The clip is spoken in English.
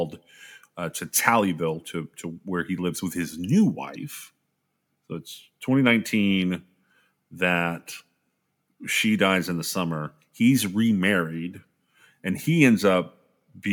uh, to Talleyville to, to where he lives with his new wife. So it's 2019 that she dies in the summer. He's remarried and he ends up